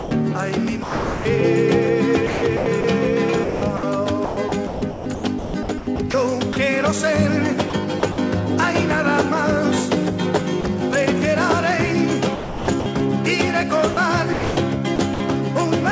hay nada más.